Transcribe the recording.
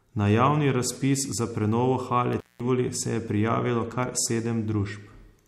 Na javni razpis za prenovo Hale Tivoli se je prijavilo kar sedem družb.